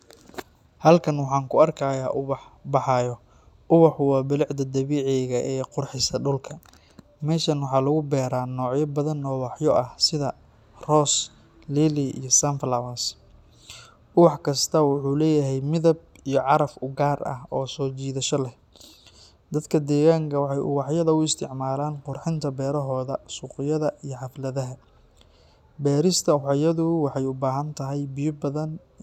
Halkan waxaan ku arkayaa ubax baxayo. Ubaxu waa bilicda dabiiciga ah ee qurxisa dhulka. Meeshaan waxaa lagu beeraa noocyo badan oo ubaxyo ah sida rose, lily, iyo sunflowers. Ubax kastaa wuxuu leeyahay midab iyo caraf u gaar ah oo soo jiidasho leh. Dadka deegaanka waxay ubaxyada u isticmaalaan qurxinta beerohooda, suuqyada, iyo xafladaha. Beerista ubaxyadu waxay u baahan tahay biyo badan,